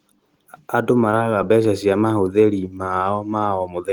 andũ maraaga mbeca cia mahũthĩri maao ma o